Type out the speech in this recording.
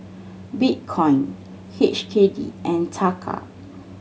Bitcoin H K D and Taka